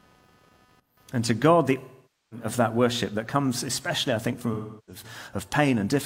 And to God, the of that worship that comes, especially, I think, from of pain and